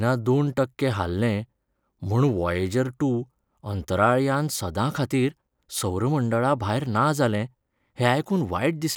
दोन टक्के हाल्लें म्हूण व्हॉयेजर टू, अंंतराळ यान सदां खातीर सौर मंडळाभायर ना जालें हें आयकून वायट दिसलें.